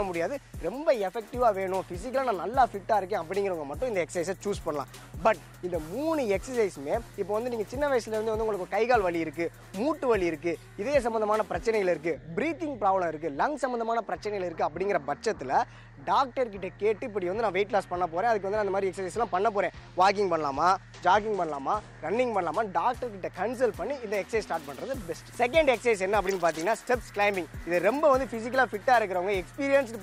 முடியாது ரொம்ப எஃபெக்டிவாக வேணும் ஃபிசிக்கலாக நான் நல்லா ஃபிட்டாக இருக்கேன் அப்படிங்கிறவங்க மட்டும் இந்த எக்ஸசைஸை சூஸ் பண்ணலாம் பட் இந்த மூணு எக்ஸசைஸுமே இப்போ வந்து நீங்கள் சின்ன வயசுலேருந்து வந்து உங்களுக்கு கைகால் வலி இருக்குது மூட்டு வலி இருக்குது இதய சம்மந்தமான பிரச்சனைகள் இருக்குது ப்ரீத்திங் ப்ராப்ளம் இருக்குது லங் சம்மந்தமான பிரச்சனைகள் இருக்குது அப்படிங்கிற பட்சத்தில் டாக்டர்கிட்ட கேட்டு இப்படி வந்து நான் வெயிட் லாஸ் பண்ண போகிறேன் அதுக்கு வந்து அந்த மாதிரி எக்ஸசைஸ்லாம் பண்ண போகிறேன் வாக்கிங் பண்ணலாமா ஜாகிங் பண்ணலாமா ரன்னிங் பண்ணலாமா டாக்டர் கிட்ட கன்சல்ட் பண்ணி இந்த எக்ஸசைஸ் ஸ்டார்ட் பண்ணுறது பெஸ்ட் செகண்ட் எக்ஸசைஸ் என்ன அப்படின்னு பார்த்தீங்கன்னா ஸ்டெப்ஸ் கிளைம்பிங் இது ரொம்ப வந்து ஃபிசிக்கலாக ஃபிட்டாக இருக்கிறவங்க எக்ஸ்பீரியன்ஸ்டு